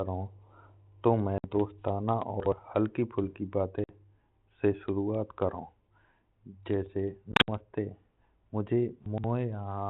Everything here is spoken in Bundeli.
करहाओ तो मइँ दोस्ताना और हलकी फुलकी बातौ से शुरुआत करहो। जइसे नमस्ते मोयॆ यहा